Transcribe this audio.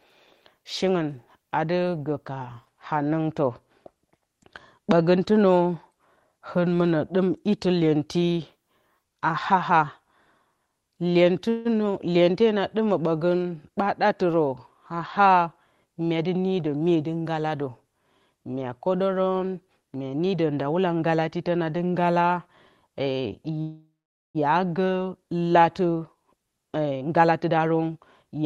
shingɨn adɨ gǝ ka hanɨngtǝ ɓǝgǝntɨnǝ hɨn mɨnǝ ɗɨm iti lyenti a aha lyentɨnǝ lyente na ɗimǝ ɓǝgǝn a ɗatɨrǝ a ha mye dɨ nidǝ myedɨ ngaladǝ, mye kǝdǝrǝn mye nidǝ ndǝwule ngalatitɨna dɨ ngala, ye gǝ latɨ ngalatɨdarǝn,